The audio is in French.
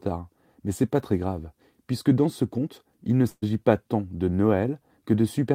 retard, mais c'est pas très grave, puisque dans ce conte, il ne s'agit pas tant de Noël que de